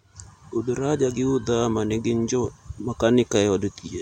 Uthraja gi Uthama ne gin jo makanika e od thieth.